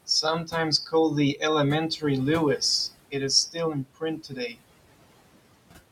Sometimes called the "Elementary Lewis," it is still in print today.